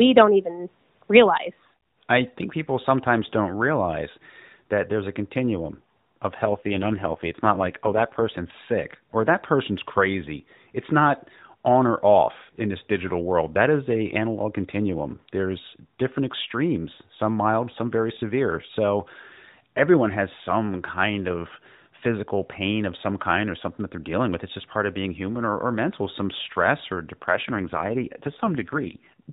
we don't even realize. I think people sometimes don't realize that there's a continuum of healthy and unhealthy. It's not like, oh, that person's sick or that person's crazy. It's not on or off in this digital world. That is a analog continuum. There's different extremes, some mild, some very severe. So everyone has some kind of physical pain of some kind or something that they're dealing with. It's just part of being human or, or mental, some stress or depression or anxiety to some degree.